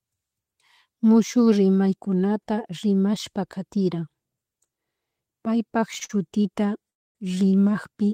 mushuk rimaykunata rimashpa katira, pay pak shutita rimakpi